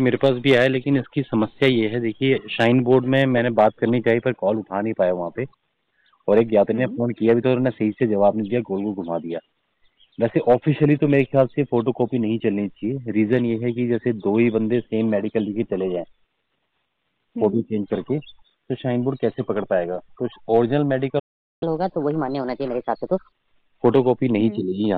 मेरे पास भी आया लेकिन इसकी समस्या ये है देखिए शाइन बोर्ड में मैंने बात करनी चाहिए पर कॉल उठा नहीं पाया वहाँ पे और एक यात्री ने हम्म। फोन किया भी तो उन्होंने सही से जवाब नहीं दिया गोल गोल घुमा दिया वैसे ऑफिशियली तो मेरे ख्याल से फोटो कॉपी नहीं चलनी चाहिए रीजन ये है कि जैसे दो ही बंदे सेम मेडिकल लेके चले जाए फोटो चेंज करके तो शाइन बोर्ड कैसे पकड़ पाएगा तो ओरिजिनल मेडिकल होगा तो वही मान्य होना चाहिए मेरे हिसाब से तो फोटो कॉपी नहीं हम्म। चलेगी यहाँ